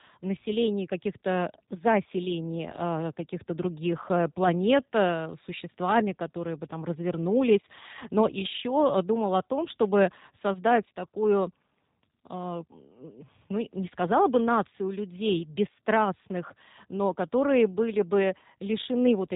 населении каких-то заселений э, каких-то других э, планет э, существами, которые бы там развернулись, но еще думал о том, чтобы создать такую а, ну, не сказала бы нацию людей бесстрастных, но которые были бы лишены вот